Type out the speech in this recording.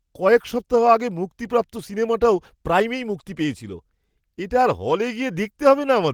কয়েক সপ্তাহ আগে মুক্তিপ্রাপ্ত সিনেমাটাও প্রাইমেই মুক্তি পেয়েছিল! এটা আর হলে গিয়ে দেখতে হবে না আমাদের!